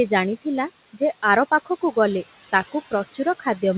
ଜାଣିଥିଲା, ଯେ ଆର ପାଖକୁ ଗଲେ ତାକୁ ପ୍ରଚୁର ଖାଦ୍ୟ